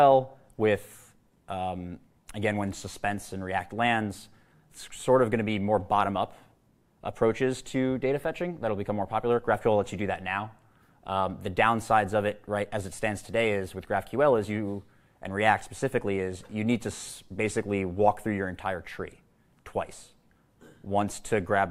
with um, Again, when Suspense and React lands, it's sort of going to be more bottom-up approaches to data fetching that'll become more popular. GraphQL lets you do that now. Um, the downsides of it, right, as it stands today, is with GraphQL is you and React specifically is you need to basically walk through your entire tree twice, once to grab